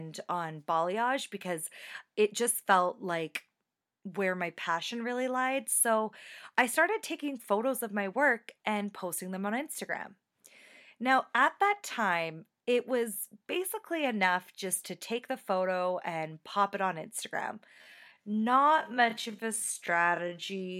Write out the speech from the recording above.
on balayage because it just felt like where my passion really lied. So I started taking photos of my work and posting them on Instagram. Now, at that time, it was basically enough just to take the photo and pop it on Instagram. Not much of a strategy